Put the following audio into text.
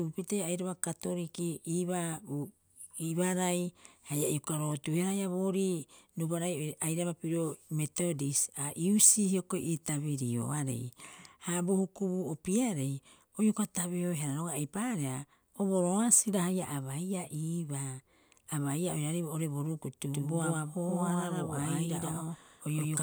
rootuupitee airaba katoriki ibaa ibarai haia ioka rootuuihara borii rubarai airaba pirio metodist ha iusi hioko'i ii ta birioarei. Ha bo hukubuu'opiarei, o ioka tabeoahara eipaareha, o bo roasira haia a baia iibaa. A baiaa oiraarei oo'ore bo rukutu bo aboohara, bo aira'o, o ioka